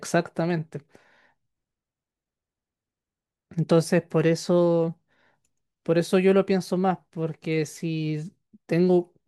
Exactamente. Entonces, por eso, por eso yo lo pienso más, porque si tengo,